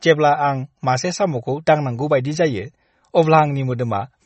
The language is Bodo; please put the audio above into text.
जेब्ला आं मासे साम'खौ दांनांगौ बायदि जायो, अब्ला आंनि मोदोमा